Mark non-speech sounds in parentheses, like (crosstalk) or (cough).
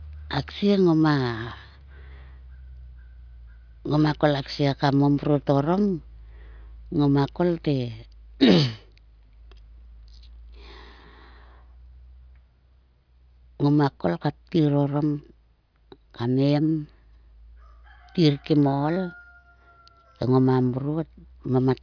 A ksie ngoma kol kam momrot orom, ngoma kolte. Ngoma kol ka ptir oram kmem, ptir kim o ool (noise) ko ngoma mrot mamt